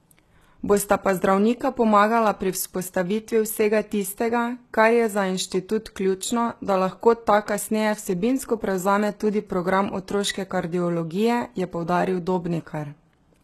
Bosta pa zdravnika pomagala pri vzpostavitvi vsega tistega, kar je za inštitut ključno, da lahko ta kasneje vsebinsko prevzame tudi program otroške kardiologije, je poudaril Dobnikar.